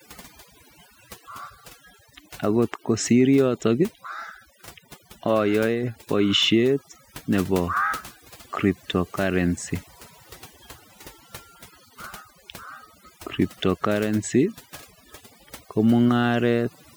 Akot kosiir yotok ayoe boisiet nebo Kryptocurrency. Kryptocurrency ko mung'aret